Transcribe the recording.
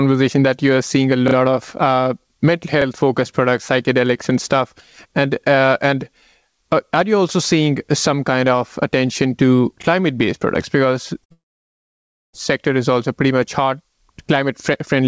conversation that you are seeing a lot of uh, mental health focused products, psychedelics and stuff, and uh, and uh, are you also seeing some kind of attention to climate based products? Because sector is also pretty much hot. Climate fr- friendly